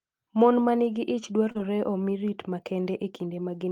Mon man gi ich dwarore omi rit makende e kinde ma gin